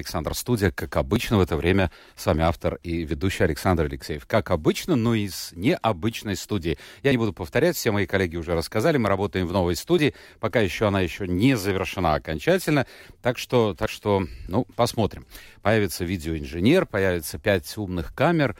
«Александр Студия». Как обычно, в это время с вами автор и ведущий Александр Алексеев. Как обычно, но из необычной студии. Я не буду повторять, все мои коллеги уже рассказали. Мы работаем в новой студии, пока еще она еще не завершена окончательно. Так что, так что ну, посмотрим. Появится видеоинженер, появится пять умных камер.